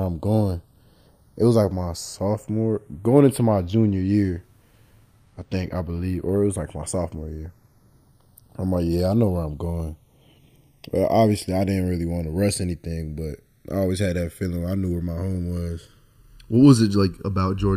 I'm going." It was like my sophomore, going into my junior year I think I believe, or it was like my sophomore year. I'm like, yeah, I know where I'm going. But obviously, I didn't really want to rush anything, but I always had that feeling. I knew where my home was. What was it like about Georgia